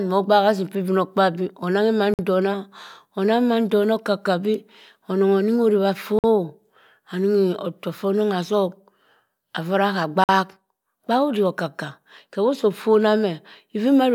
ogbaha azim pii ibinokpabi. onang mann ndona, onang mann ndona okaka bii, onang oning orip affu o! Aninnghi ofok fonong azuk. Afora hagbak gbahodik akaka. khewosi ofona meh, win dah